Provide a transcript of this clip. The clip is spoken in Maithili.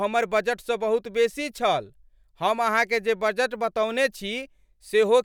हमर बजटसँ बहुत बेसी छल। हम अहाँकेँ जे बजट बतौने छी सेहो